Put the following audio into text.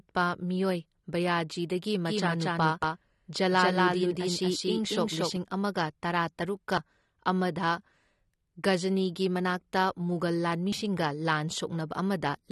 ꯂꯤꯡꯈꯠꯄ ꯃꯤꯑꯣꯏ ꯕꯌꯥꯖꯤꯗꯒꯤ ꯃꯆꯥꯅꯨꯄꯥ ꯖꯂꯥꯂꯨꯗꯤꯟ ꯑꯁꯤ ꯏꯪ ꯁꯣꯛ ꯂꯤꯁꯤꯡ ꯑꯃꯒ ꯇꯔꯥꯇꯔꯨꯛꯀ ꯑꯃꯗ ꯘꯖꯅꯤꯒꯤ ꯃꯅꯥꯛꯇ ꯃꯨꯒꯜ ꯂꯥꯟꯃꯤꯁꯤꯡꯒ ꯂꯥꯟ ꯁꯣꯛꯅꯕ ꯑꯃꯗ